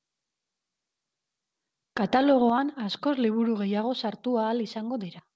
Katalogoan askoz liburu gehiago sartu ahal izango dira.